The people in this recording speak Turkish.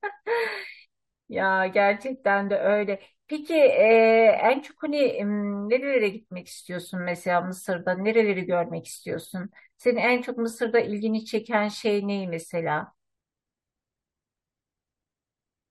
Ya gerçekten de öyle. Peki e, en çok hani m, nerelere gitmek istiyorsun mesela Mısır'da? Nereleri görmek istiyorsun? Senin en çok Mısır'da ilgini çeken şey ne mesela?